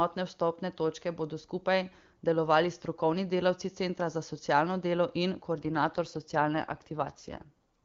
enotne vstopne točke bodo skupaj delovali strokovni delavci centra za socialno delo in koordinator socialne aktivacije.